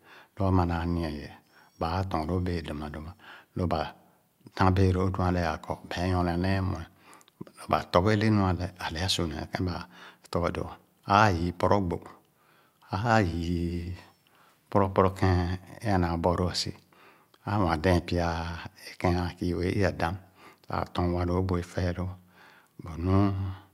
lō amà naa nia ye, baa tɔɔn lóó bēē dum a’donia. Lō ba dán bēē lóó nu alɛ āā kɔ, bae nyorne nee ye mue. Bà tɔghe le nu alɛ, alɛ ā’su nee kēn ba tɔghe dō. Aa yii pɔrɔ gbo, aa yii pɔrɔ pɔrɔ kēn a’naa bɔlóó asi, a’nwadɛɛn pya kēn ā kii wēē i-a dam, ā tɔɔn wa lóó bu éfeelóó. Gbo nu,